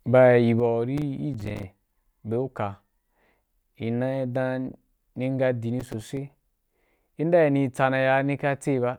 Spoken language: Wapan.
ba i baù i jin bye ca, ina yi dan ni nga du ni sosai inda ni tsa na ya nika tse ba